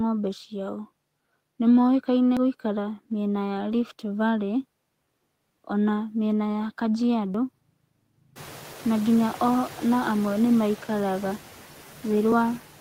ng'ombe ciao. Nĩ moĩkaine gũikara mĩena ya Rift Valley, ona mĩena ya Kajiando, na nginya ona amwe nĩ maikaraga thĩ rwa